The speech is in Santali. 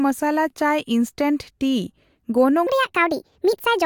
ᱢᱚᱥᱟᱞᱟ ᱪᱟ ᱜᱚᱱᱚᱝ ᱨᱮᱭᱟᱜ ᱠᱟᱣᱰᱤ ᱑00